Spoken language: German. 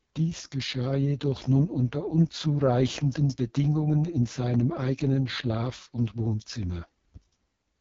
Dies geschah jedoch nun unter unzureichenden Bedingungen in seinem eigenen Schlaf- und Wohnzimmer.